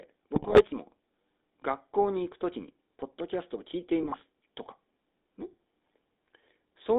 僕はいつも学校に行く時にポッドキャストを聞いていますとかそ